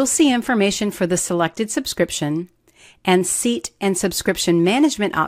see information for the selected subscription, and seat and subscription management